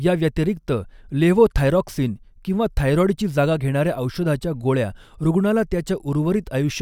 याव्यतिरिक्त, लेव्होथायरॉक्सिन किंवा थायरॉईडची जागा घेणाऱ्या औषधाच्या गोळ्या रुग्णाला त्याच्या उर्वरित